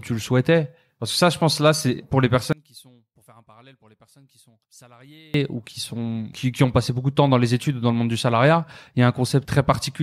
tu le souhaitais. Parce que ça, je pense là, c'est pour les personnes qui sont, pour faire un parallèle, pour les personnes qui sont salariées ou qui sont, qui, ont passé beaucoup de temps dans les études ou dans le monde du salariat, il y a un concept très particulier,